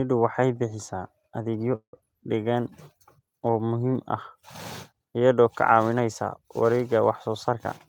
waxay bixisaa adeegyo deegaan oo muhiim ah iyadoo ka caawinaysa wareegga wax soo saarka